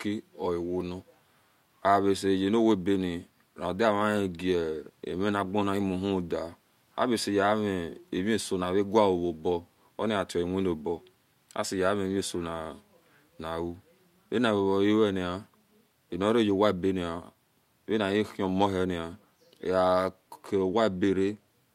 owoni avasayenowaebeni ra uda ama even vengana imuhudia avea saya mimi sonave uauhorobo oniata ewemobo aseami vesoniu vanavoewe ni an rau waebeni ranaehiomohieni eakuwaebera